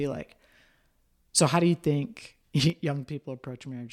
be like. So how do you think young people approach marriage